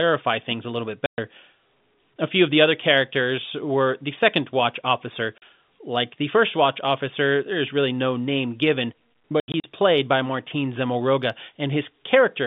clarify things a little bit better. A few of the other characters were the second watch officer, like the first watch officer, there's really no name given, but he's played by Martin Semmelrogge, and his character